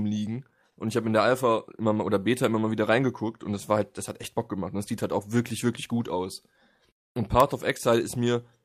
rumliegen. Und ich habe in der Alpha immer mal, oder Beta immer mal wieder reingeguckt und das war halt, das hat echt Bock gemacht. Und das sieht halt auch wirklich, wirklich gut aus. Und Path of Exile ist mir